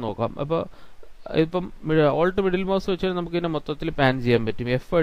നോക്കാം അപ്പോൾ ഇപ്പം ഓൾട്ട് മിഡിൽ മൗസ് വെച്ചാൽ നമുക്ക് ഇതിനെ മൊത്തത്തിൽ പാൻ ചെയ്യാൻ പറ്റും എഫ്